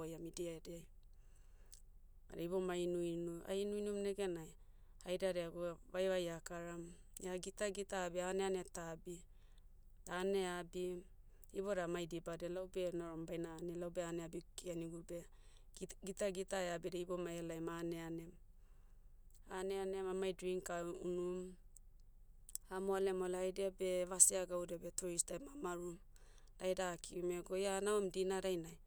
idia ediai. Ada ibouma ainuinu, ainuinum negenai, haida degwe, vaivai akaram. Ia gita gita abia aneane aita abi. Da ane abim, iboda mai dibadia laube nauram baina ane laube aneabi kenigu beh, git- gita gita eabia da ibomai aleaim aneanem. Aneanem amai drink ah, unum. Ah moale moale haidia beh hevasea gaudia betoreis da emamarum. Da aida akirim iegou ia na oem dina dainai,